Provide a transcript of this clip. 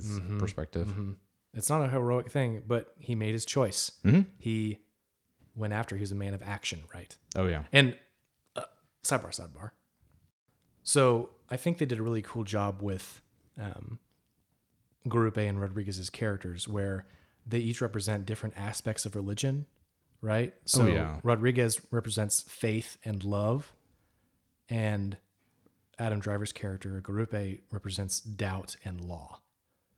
mm-hmm. perspective. Mm-hmm. It's not a heroic thing, but he made his choice. Mm-hmm. He went after. He was a man of action, right? Oh yeah. And uh, sidebar, sidebar. So I think they did a really cool job with um, and Rodriguez's characters, where they each represent different aspects of religion right? Oh, so oh, yeah. Rodriguez represents faith and love, and Adam Driver's character Garupe represents doubt and law.